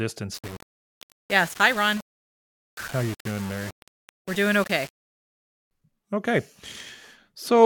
distancing. Yes. Hi, Ron. How you doing, Mary? We're doing okay. Okay. So